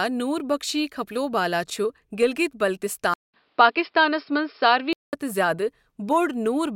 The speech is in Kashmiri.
نوربخشی خپلو بالا چھُ گِلگِت بلتِستان، پاکِستانَس مَنٛز ساروٕے کھۄتہٕ زیٛادٕ بوٚڑ